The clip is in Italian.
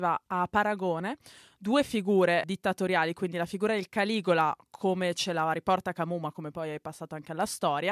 a paragone due figure dittatoriali, quindi la figura del Caligola come ce la riporta Camuma, come poi è passato anche alla storia,